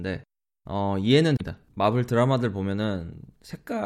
같은데 어, 이해는 됩니다. 마블 드라마들 보면은 색깔이